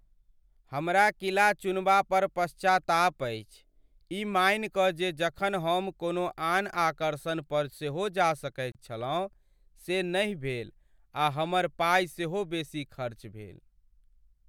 हमरा किला चुनबा पर पश्चाताप अछि, ई मानि कऽ जे जखन हम कोनो आन आकर्षण पर सेहो जा सकैत छलहुँ, से नहि भेल आ हमर पाइ सेहो बेसी खर्च भेल।